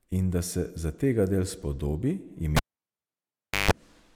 In da se zategadelj spodobi imeti